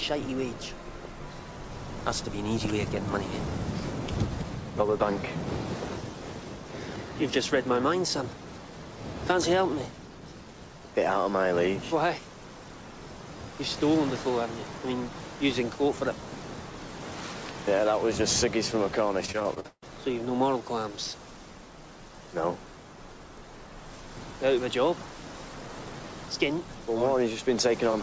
shitey wage. Has to be an easy way of getting money. Rob a bank. You've just read my mind, son. Fancy helping me? Bit out of my league. Why? You've stolen before, haven't you? I mean, using court for it. Yeah, that was just ciggies from a corner shop, then. So you've no moral qualms? No. Out of a job? Skin. Well, has just been taken on